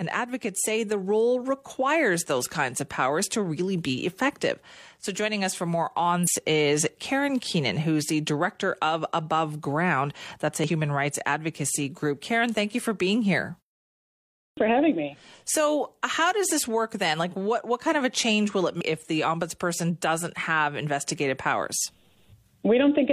And advocates say the rule requires those kinds of powers to really be effective. So, joining us for more on is Karyn Keenan, who's the director of Above Ground. That's a human rights advocacy group. Karen, thank you for being here. for having me. So, how does this work then? Like, what, what kind of a change will it if the ombudsperson doesn't have investigative powers? We don't think